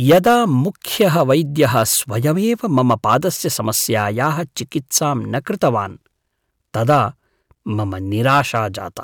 यदा मुख्यः वैद्यः स्वयमेव मम पादस्य समस्यायाः चिकित्सां न कृतवान् तदा मम निराशा जाता।